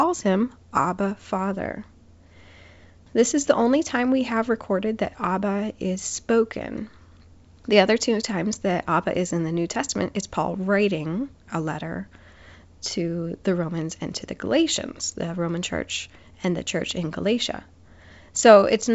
calls him Abba Father. This is the only time we have recorded that Abba is spoken. The other two times that Abba is in the New Testament, is Paul writing a letter to the Romans and to the Galatians, the Roman church and the church in Galatia. So it's